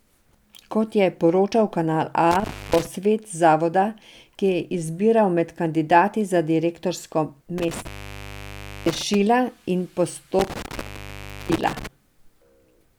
Kot je poročal Kanal A, svet zavoda, ki je izbiral med kandidati za direktorsko razrešila in postopke